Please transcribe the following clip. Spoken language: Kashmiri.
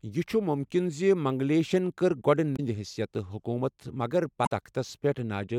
یہِ چھُ مُمکِن زِ منگلیشن کٕر گوٚڈٕ سٕندِ حثیتہٕ حکُومت مگر پتہٕ تختس پیٹھ نا